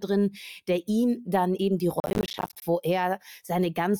drin, der ihm dann eben die Räume schafft, wo er seine ganz